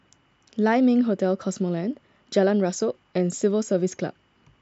Lai Ming Hotel Cosmoland Jalan Rasok and Civil Service Club